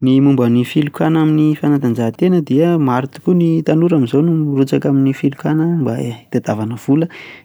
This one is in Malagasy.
Ny momba ny filokana amin'ny fantanjahantena dia maro tokoa ny tanora amin'izao no mirotsaka amin'ny filokana mba hitadiavana vola,